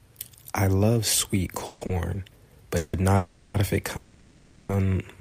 I love sweetcorn, but not if it comes